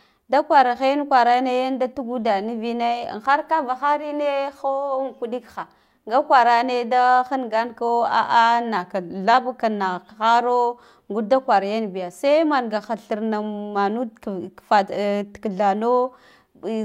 ɗa kwaa hen kwarane yan da tuguda nuvine an harkava harine hoo in kuɗig ha nga kwarane da hinganko aa nakan thab kan nah haro ngud da kwar yan biya yai mangaha thirnam manud ku kffa ehh tikithano